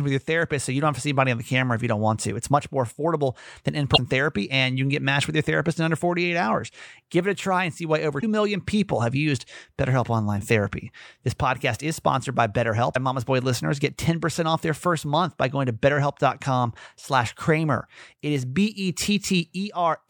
with your therapist, so you don't have to see anybody on the camera if you don't want to. It's much more affordable than in person therapy, and you can get matched with your therapist in under 48 hours. Give it a try and see why over million people have used BetterHelp Online Therapy. This podcast is sponsored by BetterHelp, Mama's Boy listeners get 10% off their first month by going to betterhelp.com slash Kramer. It is